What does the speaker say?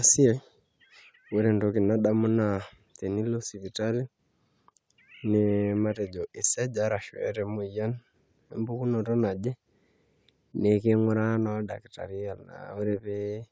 siai ore entoki nadamu naa sipitali matejo isaja ashu iata emuoyian empukunoto naje niking'uraa naa oldakiri ore pee